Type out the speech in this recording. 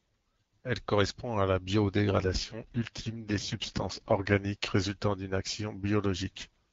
Elle correspond à la biodégradation ultime des substances organiques résultant d'une action biologique.